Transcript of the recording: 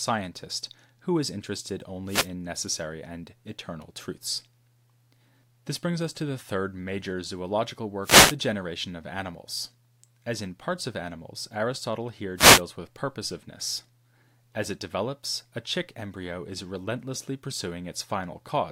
scientist, who is interested only in necessary and eternal truths. This brings us to the third major zoological work, the generation of animals. As in parts of animals, Aristotle here deals with purposiveness. As it develops, a chick embryo is relentlessly pursuing its final cause,